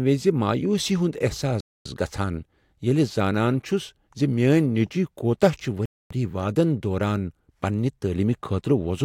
وِزِ مایوسی ہنٛد احساس گژھان ییٚلہ زانان چھُس ز میٲنۍ نیٚچوۍ كوتاہ چُھ ؤری وادن دوران پننہٕ تعلیم خٲطرٕ ووزُم